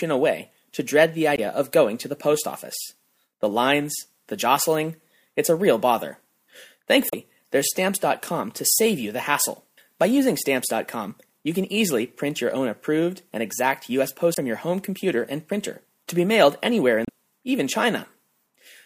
away to dread the idea of going to the post office. The lines, the jostling, it's a real bother. Thankfully, there's stamps.com to save you the hassle. By using stamps.com, you can easily print your own approved and exact US postage from your home computer and printer to be mailed anywhere in even China.